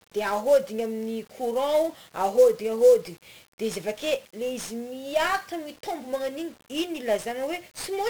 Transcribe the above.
de ahodigny amigny ny korant ahodigny ahodigny de izy avake le izy miakatra mitombo magnagno agny igny no ilazana hoe smoothie.